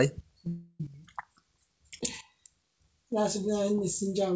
ore lareshok nedol ate too mbaa torok naidim ataasata